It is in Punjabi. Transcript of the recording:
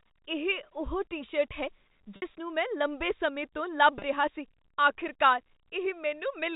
ਇਹ ਉਹ ਟੀ ਸ਼ਰਟ ਹੈ ਜਿਸ ਨੂੰ ਮੈਂ ਲੰਬੇ ਸਮੇਂ ਤੋਂ ਲੱਭ ਰਿਹਾ ਸੀ ਆਖਿਰਕਾਰ, ਇਹ ਮੈਨੂੰ ਮਿਲ